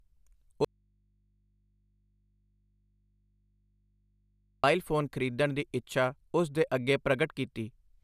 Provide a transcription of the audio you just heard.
mobile phone ਖ੍ਰੀਦਣ ਦੀ ਇੱਛਾ ਉਸ ਦੇ ਅੱਗੇ ਪ੍ਰਗਟ ਕੀਤੀ